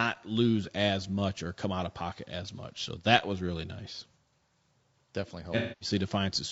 not lose as much or come out of pocket as much. So that was really nice. Definitely helped. Defiance is